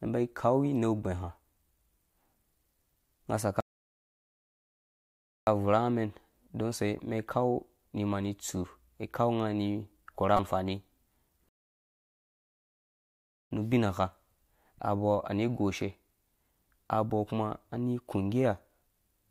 imba ikau inei ugbɛ̃há, unga asaka avura nga umɛn udon use? Umɛn ikau ni imani itsu, umɛn ikau nga ni imani ikurha anfani nu ubingha, abɔ ani igoshe abɔ akuma ani ikũ inggea